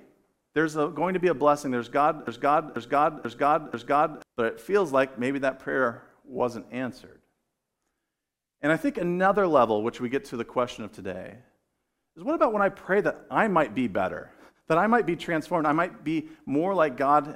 there's a, going to be a blessing. There's God But it feels like maybe that prayer wasn't answered. And I think another level, which we get to the question of today, is what about when I pray that I might be better, that I might be transformed, I might be more like God